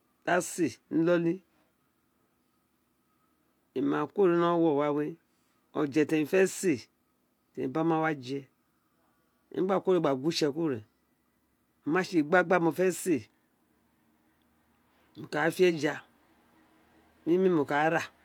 ti a si éé nì ọwọwọ wá wé oje tenri fé si éé temi ọma wa jẹ́ mè emì gba ku woro gba gu wo itse kuro rea oma tsi igba gbamo té si éé wo ka fé eja mi mì mo